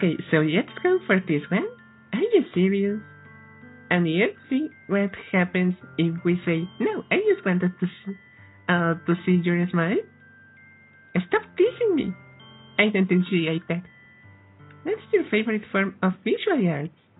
Okay, so let's go for this one. Are you serious? And let's see what happens if we say, No, I just wanted to, see, uh, to see your smile. Stop teasing me. I don't think she that. What's your favorite form of visual arts,